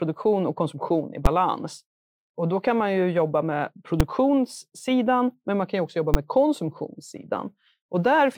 elproduktion och konsumtion i balans. Och då kan man ju jobba med produktionssidan, men man kan också jobba med konsumtionssidan. Och där